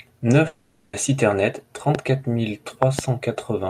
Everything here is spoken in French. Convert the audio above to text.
neuf Citernette, trente-quatre mille trois cent quatre-vingts